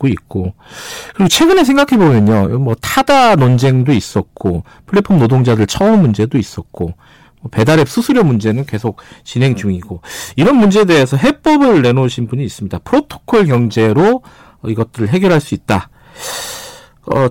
있고 그리고 최근에 생각해 보면요 뭐 타다 논쟁도 있었고 플랫폼 노동자들 처우 문제도 있었고 뭐 배달앱 수수료 문제는 계속 진행 중이고 이런 문제에 대해서 해법을 내놓으신 분이 있습니다. 프로토콜 경제로 이것들을 해결할 수 있다. 어,